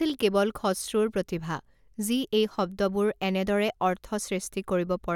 আছিল কেৱল খশ্ৰুৰ প্ৰতিভা যি এই শব্দবোৰ এনেদৰে অৰ্থ সৃষ্টি কৰিব